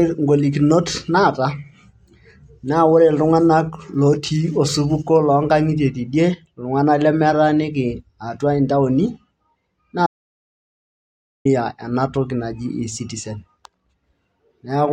igolikinot naata naa ore iltung'anak otii osupuko loo ngang'itie tidie naa ile metaa niki intawuoni naa itumia enatoki naji eCitizen ,neeku